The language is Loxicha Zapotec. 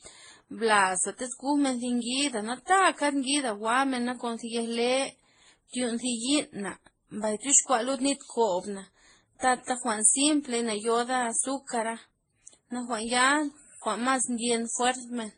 blaza' izkugmen zi ngid, na' ta ngida jwa'mena' kon thi yej le', tyun' thi yi'na mbay tyoskua lud nitkobna' tata jwa'n simpley nayodey azukara,' na jwa'n ya jwa'n mas ndyen fuerzmen.